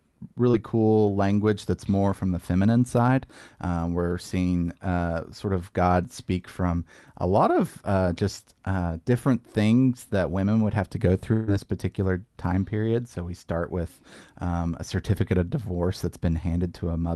really cool language that's more from the feminine side. Um, we're seeing uh, sort of God speak from a lot of uh, just uh, different things that women would have to go through in this particular time period. So we start with um, a certificate of divorce that's been handed to a